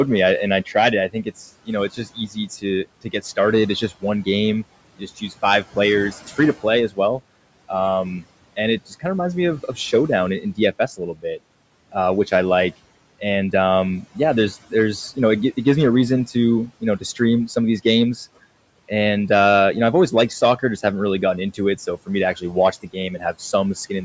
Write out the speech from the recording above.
me I, and I tried it, I think it's you know it's just easy to to get started. It's just one game. You just choose five players. It's free to play as well, um, and it just kind of reminds me of of Showdown in, in DFS a little bit, uh, which I like and um, yeah, there's there's you know it, it, gives me a reason to you know to stream some of these games, and uh, you know I've always liked soccer, just haven't really gotten into it. So for me to actually watch the game and have some skin in